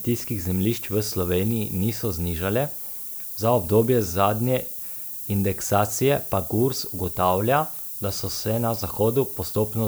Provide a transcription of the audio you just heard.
kmetijskih zemljišč v Sloveniji niso znižale, za obdobje zadnje indeksacije pa Gurs ugotavlja, da so se na zahodu postopno